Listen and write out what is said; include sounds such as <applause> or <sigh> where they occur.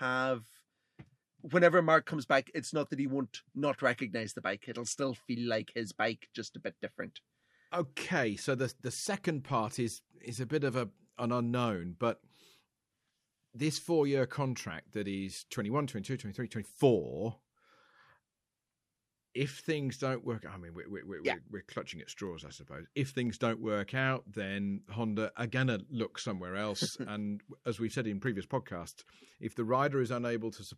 have whenever Marc comes back, it's not that he won't not recognize the bike. It'll still feel like his bike, just a bit different. Okay, so the the second part is is a bit of a an unknown, but this four year contract that he's 21, 22, 23, 24, if things don't work I mean, we're, we're, yeah. we're, we're, clutching at straws, I suppose. If things don't work out, then Honda are going to look somewhere else. <laughs> and as we've said in previous podcasts, if the rider is unable to